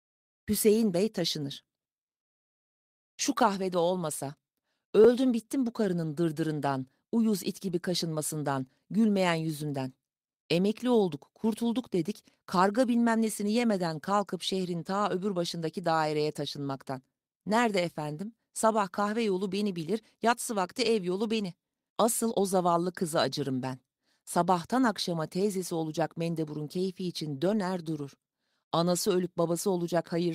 Hüseyin Bey taşınır. Şu kahvede olmasa, Öldüm bittim bu karının dırdırından, uyuz it gibi kaşınmasından, gülmeyen yüzünden. Emekli olduk, kurtulduk dedik, karga bilmem nesini yemeden kalkıp şehrin ta öbür başındaki daireye taşınmaktan. Nerede efendim? Sabah kahve yolu beni bilir, yatsı vakti ev yolu beni. Asıl o zavallı kızı acırım ben. Sabahtan akşama teyzesi olacak mendeburun keyfi için döner durur. Anası ölüp babası olacak